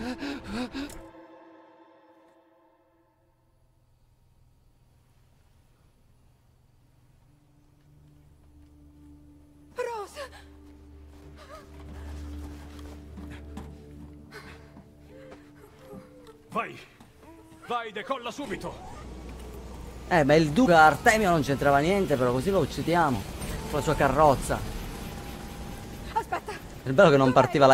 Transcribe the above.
Vai! Vai, decolla subito! Eh, ma il duca Artemio non c'entrava niente, però così lo uccidiamo. Con la sua carrozza. Aspetta! Il bello che non partiva